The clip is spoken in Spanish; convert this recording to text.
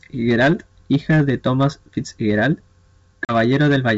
Fitzgerald, hija de Thomas Fitzgerald, Caballero del Valle.